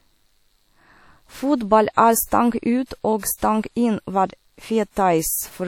Fotball er stang ut og stang inn, var Fetais